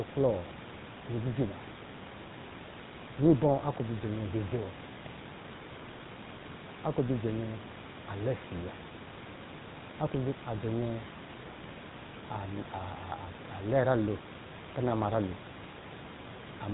kplɔ nyɛ dzidzi na. Yi bɔ? Adodzi a jɛ nyɛ zɔrɔ ize bɔ, aldodzi a jɛ nyɛ lɛ yi nyɛ, akdodzi ajɛ nyɛ lɛ nyra lo, kɔ̄ a na ma nyralo. Ama